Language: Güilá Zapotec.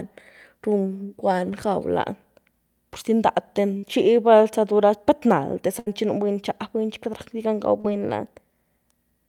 run ngwand gaw lanii, purzi nda’teni, xi val za duraz, pat nalte zany, xi nuu buny nxa buny xi cat racdi gan gaw buny lany.